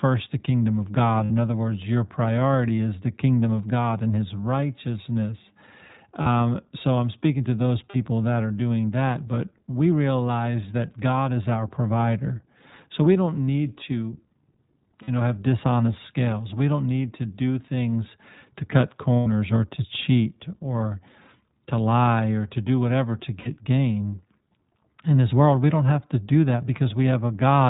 first the kingdom of God. In other words, your priority is the kingdom of God and His righteousness. Um, so I'm speaking to those people that are doing that, but we realize that God is our provider. So we don't need to you know have dishonest scales. We don't need to do things to cut corners or to cheat or to lie or to do whatever to get gain. In this world, we don't have to do that because we have a God